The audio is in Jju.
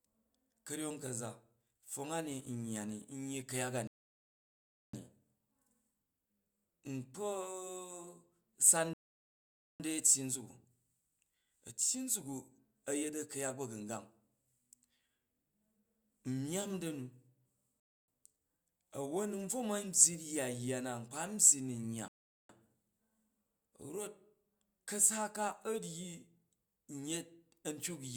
ka̱ryong ka̱za pfwong ani n yya ni nyyi ku̱yak ani, nkpa̱ san di a̱tyyi nzuk u, a̱tyyi nzuk u a̱yet a̱ku̱yak ba̱gungang n myamm da̱nu a̱won n bvo ma̱n byyi ryya yya na nkpa n byyi a nun yya rof ka̱sa ka a̱ ryyi n yet a̱ntyuk